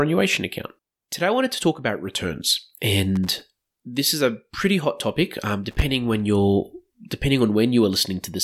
superannuation account. Today, I wanted to talk about returns, and this is a pretty hot topic. Um, depending when you're, depending on when you are listening to this